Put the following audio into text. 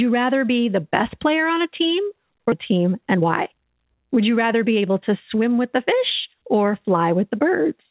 you rather be the best player on a team or team and why? Would you rather be able to swim with the fish or fly with the birds?